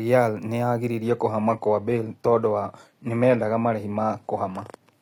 Rĩ nĩ yagiririe kũhama kwa Mbale tondũ nĩmendaga marĩhi ma kũhama.